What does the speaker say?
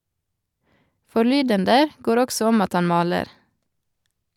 Forlydender går også om at han maler.